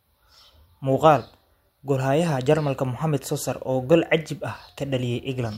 Muqaal: Goolhayaha Jarmalka Muhammet Sozer oo gool cajiib ah ka dhaliyay England